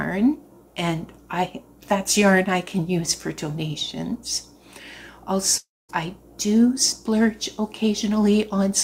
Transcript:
yarn and I that's yarn I can use for donations. Also, I do splurge occasionally on